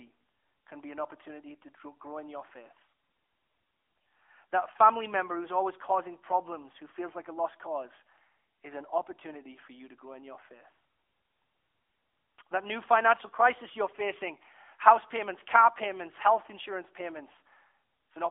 can be an opportunity to grow in your faith. That family member who's always causing problems, who feels like a lost cause, is an opportunity for you to grow in your faith. That new financial crisis you're facing, house payments, car payments, health insurance payments, it's an